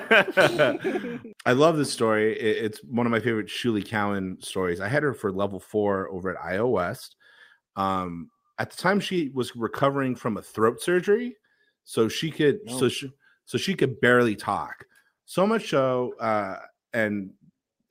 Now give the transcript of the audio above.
I love this story. It, it's one of my favorite Shuli Cowan stories. I had her for level four over at iO West. Um, at the time, she was recovering from a throat surgery, so she could oh. so she so she could barely talk. So much so, uh, and